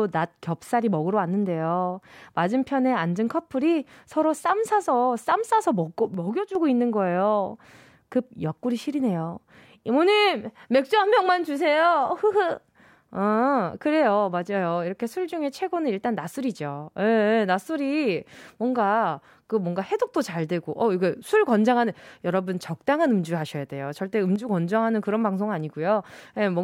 낮 겹살이 먹으러 왔는데요. 맞은편에 앉은 커플이 서로 쌈 사서 쌈 싸서 먹고 먹여주고 있는 거예요. 급 옆구리 시리네요. 이모님, 맥주 한 병만 주세요. 흐흐. 아, 그래요. 맞아요. 이렇게 술 중에 최고는 일단 낮술이죠. 예, 예, 낮술이 뭔가 그 뭔가 해독도 잘 되고 어 이거 술 권장하는 여러분 적당한 음주 하셔야 돼요. 절대 음주 권장하는 그런 방송 아니고요. 예, 뭔가